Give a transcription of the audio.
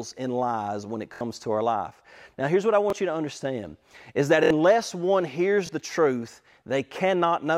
in lies when it comes to our life. Now, here's what I want you to understand is that unless one hears the truth, they cannot know